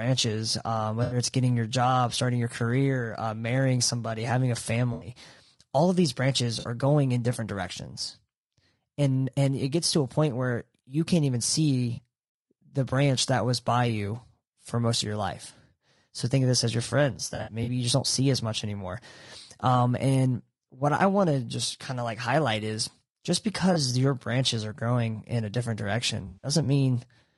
branches, um, whether it's getting your job, starting your career, uh, marrying somebody, having a family. All of these branches are going in different directions and and it gets to a point where you can't even see the branch that was by you for most of your life. So think of this as your friends that maybe you just don't see as much anymore. Um, and what I want to just kind of like highlight is just because your branches are growing in a different direction doesn't mean